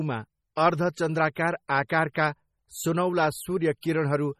अर्धचन्द्राकार आकारका सुनौला सूर्य किरणहरू